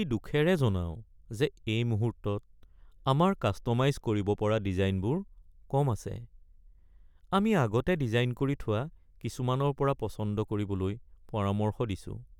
দুখেৰে জনাও যে এই মুহূৰ্তত আমাৰ কাষ্ট'মাইজ কৰিব পৰা ডিজাইনবোৰ কম আছে। আমি আগতে ডিজাইন কৰি থোৱা কিছুমানৰ পৰা পচন্দ কৰিবলৈ পৰামৰ্শ দিছোঁ।